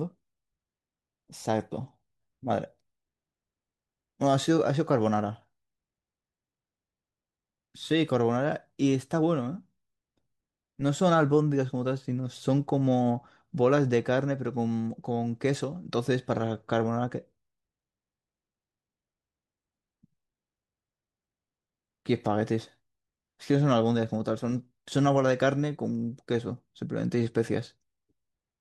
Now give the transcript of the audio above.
Exacto. Madre. No, ha sido, ha sido carbonara. Sí, carbonara. Y está bueno, ¿eh? No son albóndigas como tal, sino son como bolas de carne, pero con, con queso. Entonces, para carbonara, que, que espaguetis. Es que no son albóndigas como tal, son, son una bola de carne con queso, simplemente y especias.